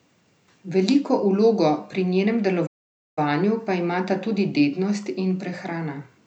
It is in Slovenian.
Veliko vlogo pri njenem delovanju pa imata tudi dednost in prehrana.